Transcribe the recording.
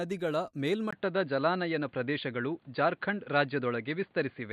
ನದಿಗಳ ಮೇಲ್ಮಟ್ಟದ ಜಲಾನಯನ ಪ್ರದೇಶಗಳು ಜಾರ್ಖಂಡ್ ರಾಜ್ಯದೊಳಗೆ ವಿಸ್ತರಿಸಿವೆ.